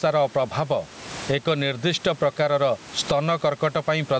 ପ୍ରଭାବ ଏକ ନିର୍ଦ୍ଦିଷ୍ଟ ପ୍ରକାରର ସ୍ତନ କର୍କଟ ପାଇଁ